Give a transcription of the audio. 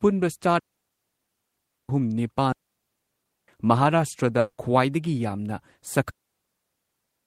ꯑꯄꯨꯟꯕ ꯁ꯭ꯇꯥꯔꯠ ꯆꯍꯨꯝ ꯅꯤꯄꯥꯟ ꯃꯍꯥꯔꯥꯁꯇ꯭ꯔꯗ ꯈ꯭ꯋꯥꯏꯗꯒꯤ ꯌꯥꯝꯅ ꯁꯛꯈꯪꯂꯕ